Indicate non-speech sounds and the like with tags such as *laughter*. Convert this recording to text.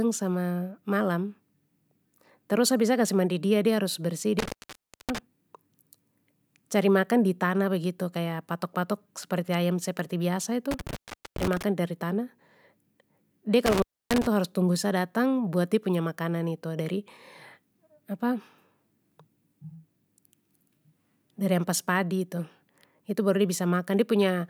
sama malam, terus sa biasa kasih mandi dia de harus bersih de *hesitation* cari makan di tanah begitu kaya patok patok seperti ayam seperti biasa itu, makan dari tanah. De tu harus tunggu sa datang buat de punya makanan tu dari *hesitation* dari ampas padi itu, itu baru de bisa makan de punya